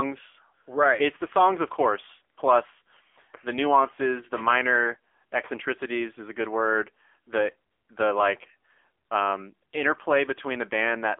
songs. Right. It's the songs, of course, plus the nuances, the minor eccentricities is a good word. The the like um, interplay between the band that